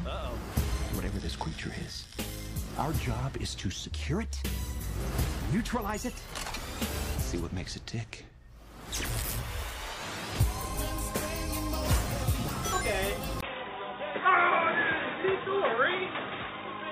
Uh oh Whatever this creature is, our job is to secure it, neutralize it, see what makes it tick. Okay. Oh, he